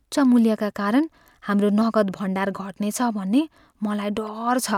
उच्च मूल्यका कारण हाम्रो नगद भण्डार घट्नेछ भन्ने मलाई डर छ।